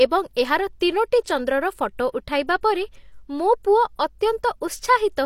ଏବଂ ଏହାର ତିନୋଟି ଚନ୍ଦ୍ରର ଫଟୋ ଉଠାଇବା ପରେ ମୋ ପୁଅ ଅତ୍ୟନ୍ତ ଉତ୍ସାହିତ